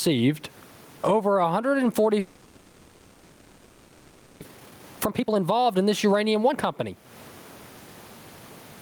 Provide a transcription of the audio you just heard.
received over $145 from people involved in this Uranium One company.